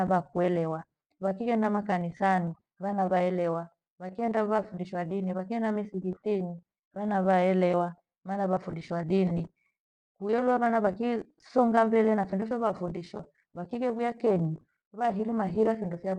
vakuelewa. Vakighenda makanisani vana vaelewa, akienda vafundishwa dini. Vakighenda msighitini vanavaelewa maana vafundishwa dini. Kwiyona vana vyakisonga mbele findofo vafundishwa vakighevia kenyi vairima hira findo favo